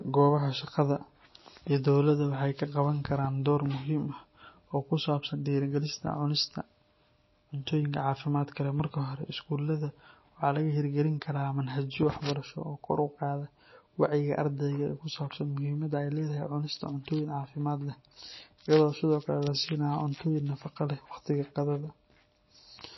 goobaha shaqada iyo dowladdu waxay ka qaban karaan door muhiim ah oo ku saabsan dhiirrigelinta cunista cuntooyinka caafimaadka leh. Marka hore, iskuulada waxaa laga hirgelin karaa manhajyo waxbarasho oo kor u qaada wacyiga ardayda ee ku saabsan muhiimadda ay leedahay cunista cuntooyin caafimaad leh, iyadoo sidoo kale la siinayo cuntooyin nafaqo leh waqtiga qadada.